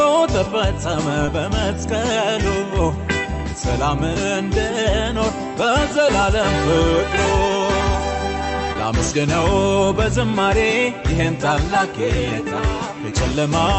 ተፈጸመ በመስቀሉ ሰላም እንድኖር በዘላለም ፍቅሩ ላመስገነው በዝማሬ ይህን ታላቅ ጌታ ጨለማ